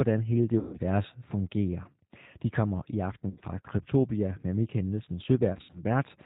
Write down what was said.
hvordan hele det univers fungerer. De kommer i aften fra Kryptopia med Michael Nielsen Søberg som vært,